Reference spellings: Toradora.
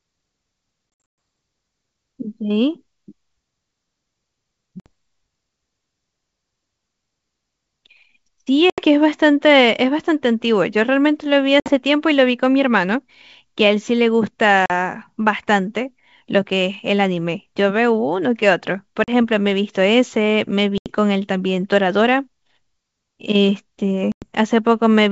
ok. Sí, es que es bastante, es bastante antiguo. Yo realmente lo vi hace tiempo y lo vi con mi hermano, que a él sí le gusta bastante lo que es el anime. Yo veo uno que otro. Por ejemplo, me he visto ese, me vi con él también Toradora. Este, hace poco me